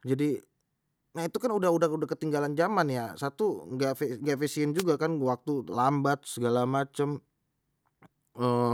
jadi nah itu kan udah udah udah ketinggalan zaman ya satu enggak efe efesien juga kan waktu lambat segala macam